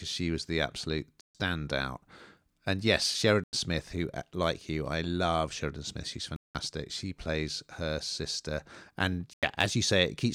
she was the absolute standout. And yes, Sheridan Smith, who, uh, like you, I love Sheridan Smith. She's fantastic. She plays her sister. And yeah, as you say, it keeps